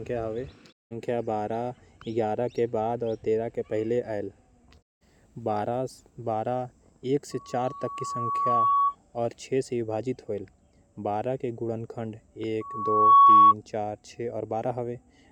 महत्ता हावय। ए ह स्वाभाविक संख्या हरय। ये ग्यारह के बाद अउ तेरा के पहिली आथे। ए ह अति मिश्रित संख्या हरय। एला एक ले चार अउ छह ले विभाज्य हावय। ये पश्चिमी कैलेंडर के केंद्र अउ। दिन के समय